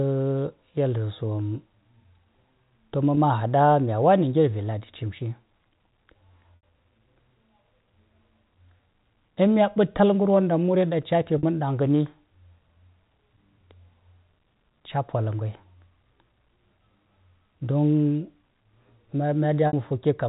yel zlaŋsawopm. Ma ta man hada, mya wana ngil vinladi cimshi. In mya ɓital ngarwon ɗaŋ muri ca fi-man ɗanghani, ca polamnghai, don myan mya dya fuki